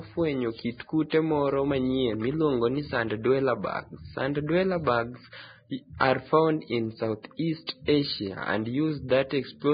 ofweniyo kit kute moro maniyieni miluonigo nii sanid-dweller bugs sanid-dwellers bugs are founid ini Southeast Asia anid use that explosive